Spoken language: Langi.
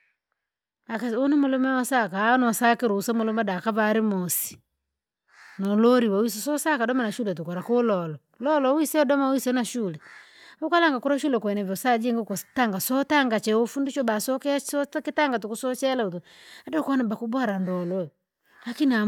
Akasi unimulume wosaka nosakire use mulume dakavalimosi, nololi weusi sosaka ukadoma nashule tuku lakulolo, lolo wise udona wise nashule ukalanga kure shule kwenevo saa jingi kusi tanga sotanga cheufundishwa basokeso tokitanga tuku sosyelole, adi ukuona bakubora ndoulole, lakini